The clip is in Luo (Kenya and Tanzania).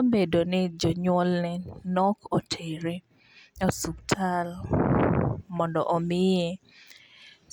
bedo ni jonyuolne ne ok otere e osuptal mondo omiye